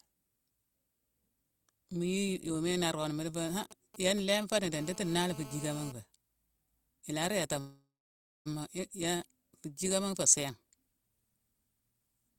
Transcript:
Mu yii yoma i naroni. Mu diffo han yé nléne fo ni dé, nditi naalé fu jikama nfé. I la réétamo-ik yé fu jikama nfé sééne,